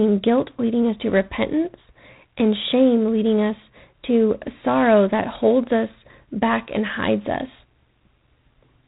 guilt leading us to repentance and shame leading us to sorrow that holds us back and hides us.